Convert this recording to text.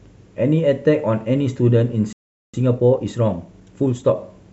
any attack on any student in Singapore is wrong full stop